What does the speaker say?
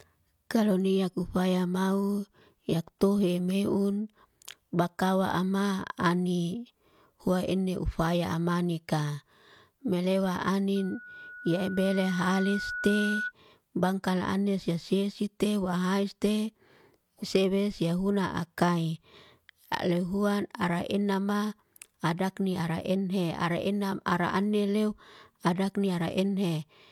Kalo niak ufaya mau, yaak tohe meun, bakawa ama ani huaene ufaya amanika. Melewa anin yebelehalis te bangkal anis siasis site wahaiste usewe swahuna akai. Leahuan ara ena ma, adakni ara enhe, ara ena, ara ane leu, adakni ara enhe,